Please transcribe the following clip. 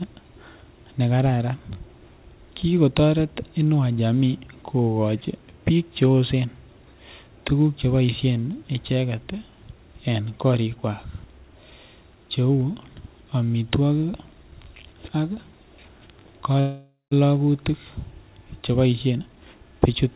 ne kararan ki ki kotoret inua jamii kogochi bik Che yosen tuguk Che boisien icheget en korikwak cheu amitwogik ak kalagutik Che boisye bichuto